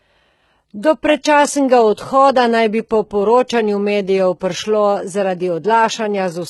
Do predčasnega odhoda naj bi po poročanju medijev prišlo zaradi odlašanja z